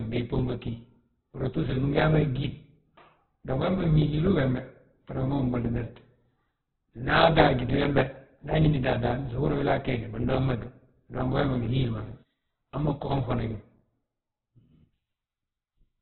gdib bómbog gí. Uhúra túsur bingi yaa mo, ggíd, dong wembe uhihiili gembe, a bere wi maawi win balutale. Nda ato a gíti wembe nda añite ataan, so uhúri yaa wilaa ggemma, bindoŋmate; Dong wembe gi hiili ma gi, hamma ggoŋ fana gíw.